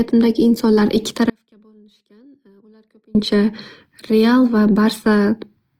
insonlar ikki ko'pincha real va barsa